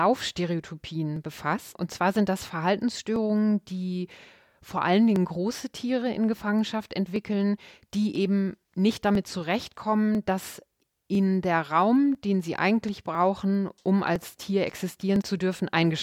Laufstereotypien befasst. Und zwar sind das Verhaltensstörungen, die vor allen Dingen große Tiere in Gefangenschaft entwickeln, die eben nicht damit zurechtkommen, dass ihnen der Raum, den sie eigentlich brauchen, um als Tier existieren zu dürfen,